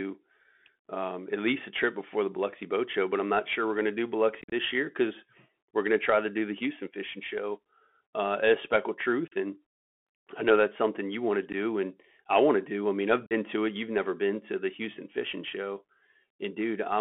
um, at least a trip before the Biloxi Boat Show, but I'm not sure we're going to do Biloxi this year because we're going to try to do the Houston Fishing Show uh, as Speckled Truth, and I know that's something you want to do, and I want to do. I mean, I've been to it. You've never been to the Houston Fishing Show, and dude, I'm